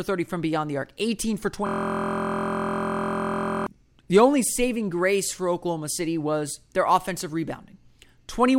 30 from beyond the arc, 18 for 26 The only saving grace for Oklahoma City was their offensive rebounding. 21